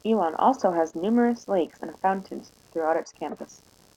Elon also has numerous lakes and fountains throughout its campus.